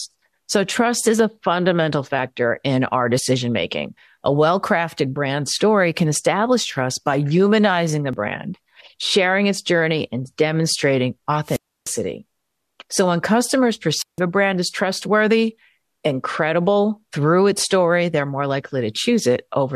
So, trust is a fundamental factor in our decision making. A well crafted brand story can establish trust by humanizing the brand, sharing its journey, and demonstrating authenticity. So when customers perceive a brand as trustworthy and credible through its story, they're more likely to choose it over